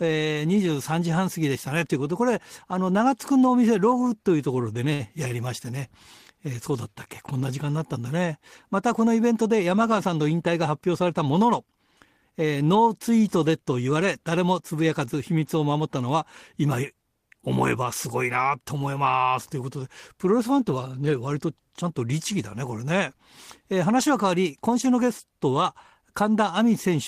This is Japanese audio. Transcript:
えー、23時半過ぎでしたねということこれあの長津くんのお店ログというところでねやりましてね。えー、そうだったっけこんな時間になったんだねまたこのイベントで山川さんの引退が発表されたもののえー、ノーツイートでと言われ誰もつぶやかず秘密を守ったのは今思えばすごいなって思いますということでプロレスファンとはね割とちゃんと律儀だねこれね、えー、話は変わり今週のゲストは神田亜美選手